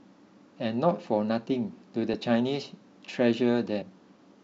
and not for nothing do the Chinese treasure them